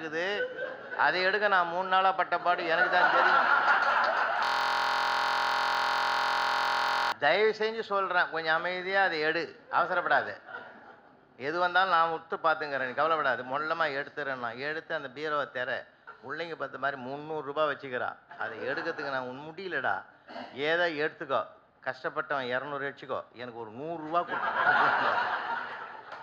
இருக்குது அதை எடுக்க நான் மூணு நாளாக பட்டப்பாடு எனக்கு தான் தெரியும் தயவு செஞ்சு சொல்கிறேன் கொஞ்சம் அமைதியாக அதை எடு அவசரப்படாது எது வந்தாலும் நான் உத்து பார்த்துங்கிறேன் கவலைப்படாது மொல்லமாக எடுத்துறேன் நான் எடுத்து அந்த பீரோவை தர பிள்ளைங்க பார்த்த மாதிரி முந்நூறுரூபா வச்சுக்கிறான் அதை எடுக்கிறதுக்கு நான் உன் முடியலடா ஏதோ எடுத்துக்கோ கஷ்டப்பட்டவன் இரநூறு வச்சுக்கோ எனக்கு ஒரு நூறுரூவா கொடுத்து